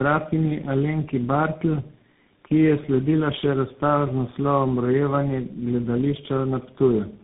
Alenki Bartl, ki ji je sledila še razstava z naslovom Rojevanje gledališča na Ptuju.